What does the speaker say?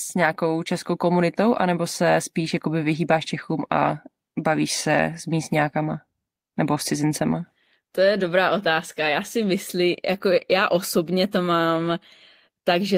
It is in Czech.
s nějakou českou komunitou, anebo se spíš jakoby vyhýbáš Čechům a bavíš se s místňákama? Nebo s cizincema? To je dobrá otázka. Já si myslím, jako já osobně to mám takže